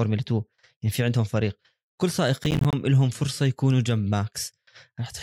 2 يعني في عندهم فريق كل سائقينهم لهم فرصه يكونوا جنب ماكس رح